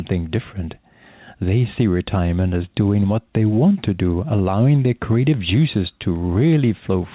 something different, they see retirement as doing what they want to do, allowing their creative juices to really flow